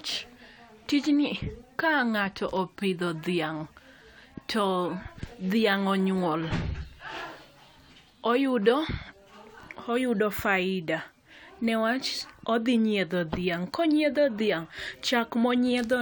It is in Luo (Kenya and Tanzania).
tijni ka ngáto opidho dhiang' to dhiang' onyuol, oyudo, oyudo faida. Ne wach, odhi nyiedho dhiang', konyiedho dhiang' chak ma onyiedhono